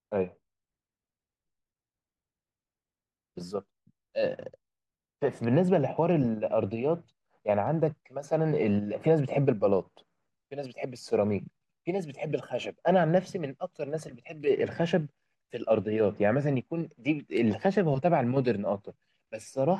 ايوه بالظبط آه، ف- بالنسبة لحوار الأرضيات يعني عندك مثلا ال... في ناس بتحب البلاط في ناس بتحب السيراميك في ناس بتحب الخشب أنا عن نفسي من أكتر الناس اللي بتحب الخشب في الأرضيات يعني مثلا يكون دي بت- الخشب هو تبع المودرن أكتر بس صراحة